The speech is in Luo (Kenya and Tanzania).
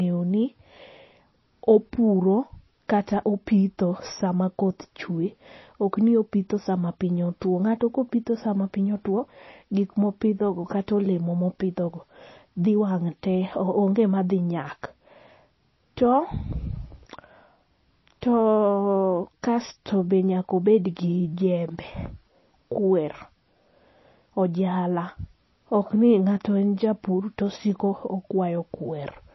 ni opuro kata opitho saa ma koth chwe ok ni opitho saa ma piny otwo.Ng'ato ka opitho saa ma piny otwo gik ma opidho gi kata olemo ma opidho go dhi wang' tee onge ma dhi nyak .To ,to kasto onego obed gi jembe, kwer, ojala, ok ni ng'ato en japur to osiko okwayo kwer